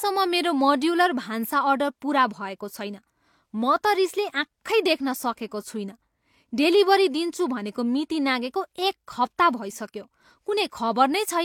मेरो मोड्युलर भान्सा अर्डर पुरा भएको छैन। म त रिसले आँखै देख्न सकेको छुइनँ। डेलिभरी दिन्छु भनेको मिति नाघेको एक हप्ता भइसक्यो, कुनै खबर नै छैन!